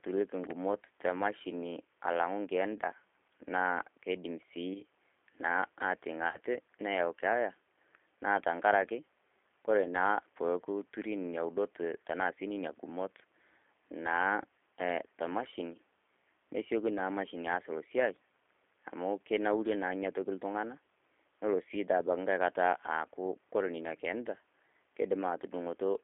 naturi ing'umot te emashini alang'u inkeenda, naa keidim sii ating' aate, neyau enkeeya, naa tenkaraki, kore naa pee eturi sii nena gumot tanaa sii nena gumot naa te mashini, nesioki naa emashini aas ilo siai, amu keinaurie naa ina toki naa iltung'ana nelo aaku tenkai kata ore nena keenta, keidim atudung'oto